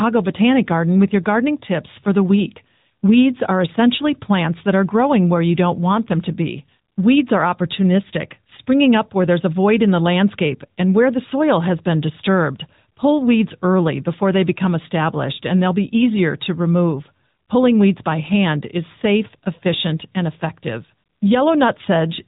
Botanic Garden with your gardening tips for the week. Weeds are essentially plants that are growing where you don't want them to be. Weeds are opportunistic, springing up where there's a void in the landscape and where the soil has been disturbed. Pull weeds early before they become established, and they'll be easier to remove. Pulling weeds by hand is safe, efficient, and effective. Yellow nut sedge